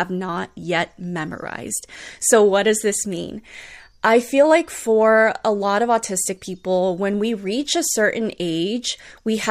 not yet memorized. So, what does this mean? I feel like for a lot of autistic people, when we reach a certain age, we have